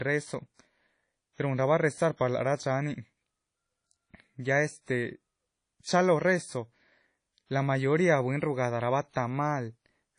rezón ruhunrabah rezar. par lac rah dxáhanin ya este chalóho rezo lah mayoría bwín ruhugahdarabah tamal